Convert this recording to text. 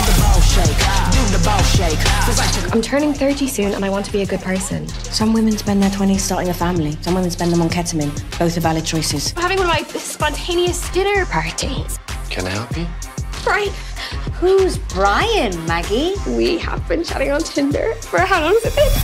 I'm turning 30 soon and I want to be a good person. Some women spend their 20s starting a family. Some women spend them on ketamine. Both are valid choices. I'm having one of my spontaneous dinner parties. Can I help you? Brian. Who's Brian, Maggie? We have been chatting on Tinder for how long has it been?